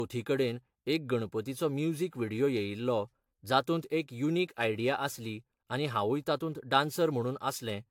चवथी कडेन एक गणपतीचो म्युझिक विडियो येयिल्लो, जातूंत एक युनिक आयडिया आसली आनी हांवूय तातूंत डान्सर म्हणून आसलें,